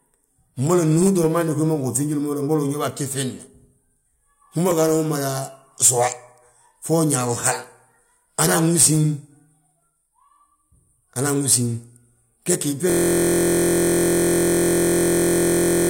mbolo ndu utoo mo hani ugí mo ngi uŧijili mbolo uñóba a gjif giindi ma. Hú ga mada wi yaa suwe fo uñaa wi hal, anan wi síŋ, anan wi síŋ gegi, geege